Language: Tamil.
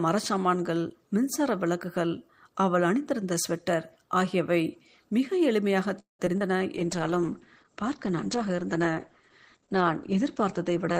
மரச்சாமான்கள் மின்சார விளக்குகள் அவள் அணிந்திருந்த ஸ்வெட்டர் ஆகியவை மிக எளிமையாக தெரிந்தன என்றாலும் பார்க்க நன்றாக இருந்தன நான் எதிர்பார்த்ததை விட